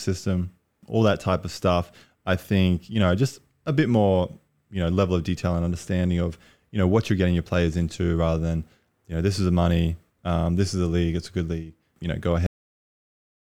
system, all that type of stuff. I think you know just a bit more, you know, level of detail and understanding of you know what you're getting your players into, rather than you know this is the money, um, this is the league, it's a good league, you know, go ahead